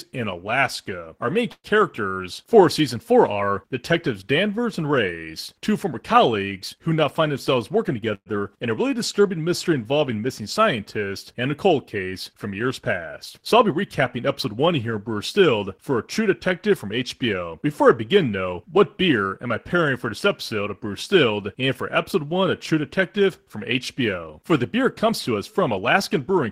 in Alaska. Our main characters for season 4 are Detectives Danvers and Rays two former colleagues who now find themselves working together in a really disturbing mystery involving missing scientists and a cold case from years past. So I'll be recapping episode 1 here in Brewstilled for a true detective from HBO. Before I begin though, what beer am I pairing for this episode of Brewstilled and for episode 1 of True Detective from HBO? For the beer comes to us from Alaskan Brewing